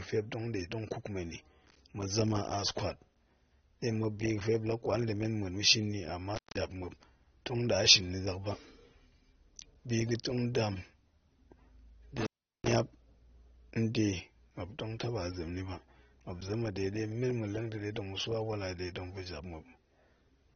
zama a 'ass kwat de muop, bi ga̱fe muop la kwal nda̱ men de ma̱ bi die muop i, amma jap muop tong da shin ni zak ba, bi ga̱ tong dan de ga̱niap nde, muop tong taba zem ni ba, muop zem a de, ɗe men ma̱ de ta̱ tong ma̱ swa walla yi ma̱ pa jap muop,